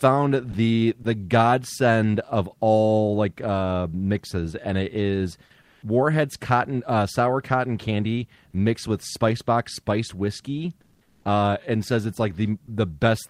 found the the godsend of all like uh, mixes, and it is Warheads cotton uh, sour cotton candy mixed with Spicebox spiced whiskey, uh, and says it's like the the best